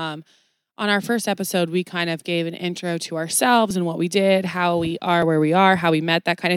Um, on our first episode, we kind of gave an intro to ourselves and what we did, how we are where we are, how we met, that kind of